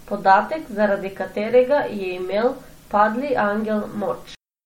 Podatek, zaradi katerega je imel Padli angel moč.